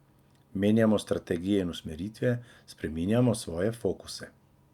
Menjamo strategije in usmeritve, spreminjamo svoje fokuse.